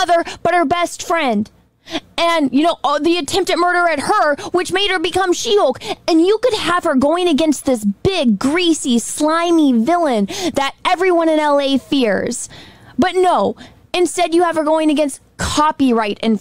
mother, but her best friend and you know the attempt at murder at her which made her become she-hulk and you could have her going against this big greasy slimy villain that everyone in la fears but no Instead, you have her going against copyright